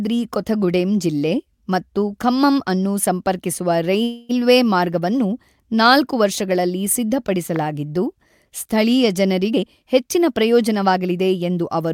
ಕೊಥಗುಡೆಮ್ ಜಿಲ್ಲೆ ಮತ್ತು ಖಮ್ಮಮ್ ಅನ್ನು ಸಂಪರ್ಕಿಸುವ ರೈಲ್ವೆ ಮಾರ್ಗವನ್ನು 4 ವರ್ಷಗಳಲ್ಲಿ ಸಿದ್ಧಪಡಿಸಲಾಗಿದ್ದು, ಸ್ಥಳೀಯ ಜನರಿಗೆ ಹೆಚ್ಚಿನ ಪ್ರಯೋಜನವಾಗಲಿದೆ ಎಂದು ಅವರು